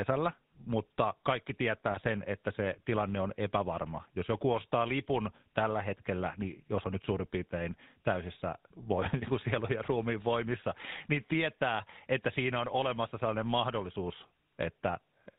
kesällä, mutta kaikki tietää sen, että se tilanne on epävarma. Jos joku ostaa lipun tällä hetkellä, niin jos on nyt suurin piirtein täysissä voi, niin kuin sielu ja ruumiin voimissa, niin tietää, että siinä on olemassa sellainen mahdollisuus, että